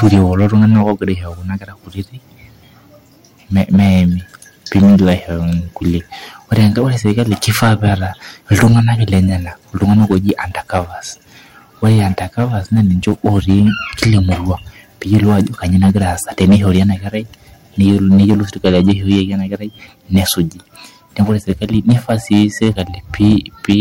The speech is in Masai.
iture kulo tunganak oogira aishooyo nkera kutitik meami pee migil aishooyo nkulie. ore sirkali bkifaa peeta iltunganak kenyamal. iltunganak looji under covers. ore undercovers naa ninche lotii enkop pee eyiolou aajo kainyioo nagira aasa pee eyiolou ajo ishooyioki ena kerai, kainyioo pee ishooyioki ena kerai. nesuj. neeku ore sirkali nifaa sii sirkali,